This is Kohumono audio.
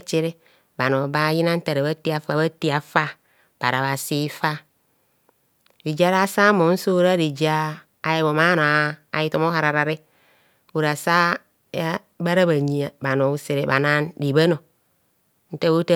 echere bhano babha yina nfara bhate hafa bhate hafa ara bha si hifa, reje ara sa mom gwora reje a' hebhome anor a' hitom ohararare ora sa a' a bhahara bhanyi bhano usere, bhana rebhan nta